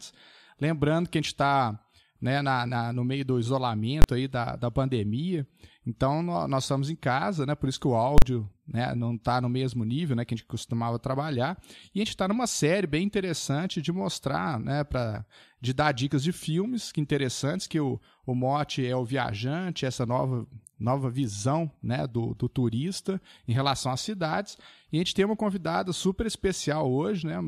Lembrando que a gente está né, na, na, no meio do isolamento aí da, da pandemia, então nós, nós estamos em casa, né? Por isso que o áudio né, não está no mesmo nível né, que a gente costumava trabalhar. E a gente está numa série bem interessante de mostrar, né, pra, de dar dicas de filmes que interessantes, que o, o mote é o viajante, essa nova, nova visão né, do, do turista em relação às cidades. E a gente tem uma convidada super especial hoje, né, uma